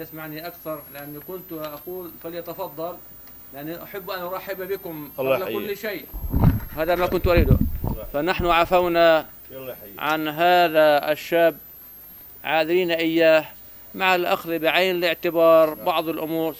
يسمعني أكثر لأني كنت أقول فليتفضل لأني أحب أن أرحب بكم قبل كل شيء هذا ما كنت أريده فنحن عفونا عن هذا الشاب عاذرين إياه مع الأخذ بعين الاعتبار بعض الأمور